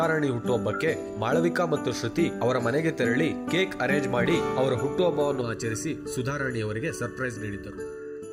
ಸುಧಾರಾಣಿ ಹುಟ್ಟುಹಬ್ಬಕ್ಕೆ ಮಾಳವಿಕಾ ಮತ್ತು ಶ್ರುತಿ ಅವರ ಮನೆಗೆ ತೆರಳಿ ಕೇಕ್ ಅರೇಂಜ್ ಮಾಡಿ ಅವರ ಹುಟ್ಟುಹಬ್ಬವನ್ನು ಆಚರಿಸಿ ಸುಧಾರಾಣಿ ಅವರಿಗೆ ಸರ್ಪ್ರೈಸ್ ನೀಡಿದ್ದರು